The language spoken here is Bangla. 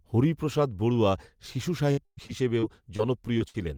হরিপ্ৰসাদ বরুয়া শিশু সাহিত্যিক হিসেবেও জনপ্ৰিয় ছিলেন